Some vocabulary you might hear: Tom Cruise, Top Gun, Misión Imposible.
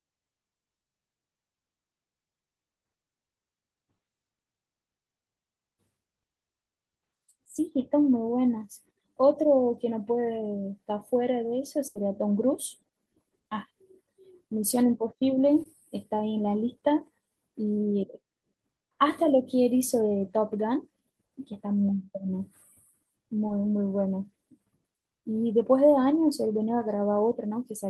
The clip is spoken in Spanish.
Sí, están muy buenas. Otro que no puede estar fuera de eso sería Tom Cruise. Ah, Misión Imposible está ahí en la lista. Y hasta lo que él hizo de Top Gun, que está muy bueno, muy, muy bueno. Y después de años, él venía a grabar otro, ¿no? Que